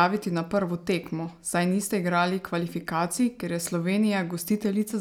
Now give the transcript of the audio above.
pripraviti na prvo tekmo, saj niste igrali kvalifikacij, ker je Slovenija gostiteljica